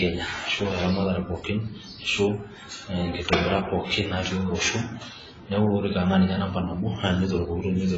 pooki ashu nkitobirat naati ele osho neeku naa ilo orika nampa nabo naa ninye oitore pooki toki ninye oitore